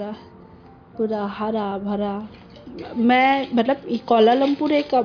रहा है पूरा हरा भरा मैं मतलब कोलालमपुर एक